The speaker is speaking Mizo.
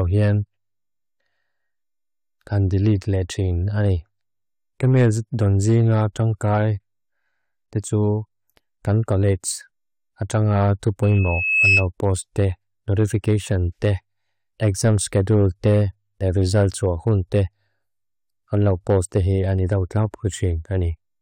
hîn. Kan dilit le tʃin ani. Kamêl dondihînga tʃangkai te tsu kan kolej. A tʃanga tu pwin mot. An laupos te. Notification te. Exam schedule te. The results o a hûn te. An laupos te hî a nidau tlaupu tʃing ani.